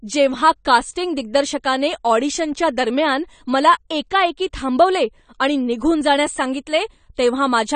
जेव्हा कास्टिंग दिग्दर्शकाने ऑडिशनच्या दरम्यान मला एकाएकी थांबवले आणि निघून जाण्यास सांगितले तेव्हा माझ्या